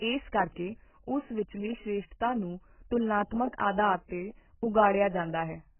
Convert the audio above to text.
ਇਸ ਕਰਕੇ ਉਸ ਵਿਚਲੀ ਸ਼੍ਰੇਸ਼ਠਤਾ ਨੂੰ ਤੁਲਨਾਤਮਕ ਅਧਾਰ ਤੇ ਉਘਾੜਿਆ ਜਾਂਦਾ ਹੈ।